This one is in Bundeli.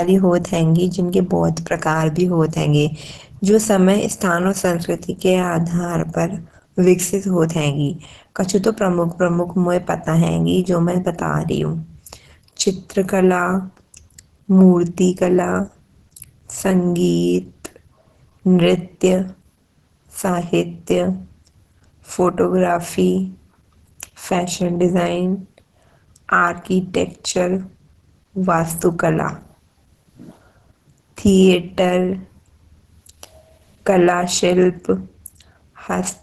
होत हेंगी। जिनके बहुत प्रकार भी होत हेंगें। जो समय स्थान और संस्कृति के आधार पर विकसित होत हेगी। कछु तो प्रमुख प्रमुख मोए पता हेंगी जो मैं बता रही हूँ। चित्रकला, मूर्तिकला, संगीत, नृत्य, साहित्य फोटोग्राफी, फैशन डिज़ाइन, आर्किटेक्चर, वास्तुकला, थियेटर कलाशिल्प।